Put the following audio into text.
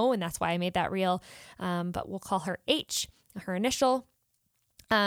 And that's why I made that reel. Um, but we'll call her H, her initial.